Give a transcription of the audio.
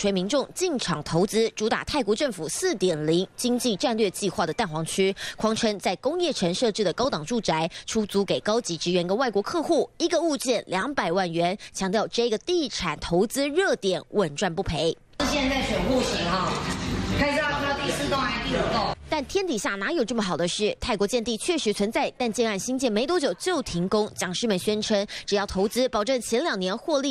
吹民众进场投资，主打泰国政府四点零经济战略计划的蛋黄区，狂称在工业城设置的高档住宅出租给高级职员跟外国客户，一个物件两百万元，强调这个地产投资热点稳赚不赔。现在选户型哈，开下。但天底下哪有这么好的事？泰国建地确实存在，但建案新建没多久就停工。讲师们宣称只要投资，保证前两年获利